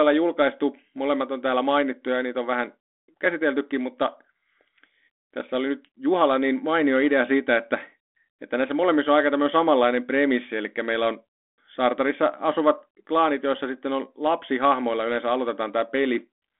julkaistu. Molemmat on täällä mainittu ja niitä on vähän käsiteltykin, mutta tässä oli nyt Juhalla niin mainio idea siitä, että, että näissä molemmissa on aika tämmöinen samanlainen premissi, eli meillä on Sartarissa asuvat klaanit, joissa sitten on lapsihahmoilla yleensä aloitetaan tämä peli.